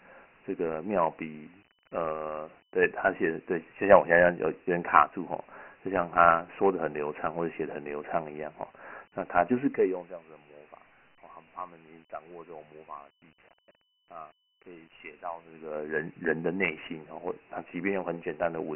这个妙笔，呃，对他写的，对，就像我现在有有点卡住哈，就像他说的很流畅或者写的很流畅一样哈，那他就是可以用这样子的魔法，哦，他他们已经掌握这种魔法的技巧，啊，可以写到这个人人的内心，然后他即便用很简单的文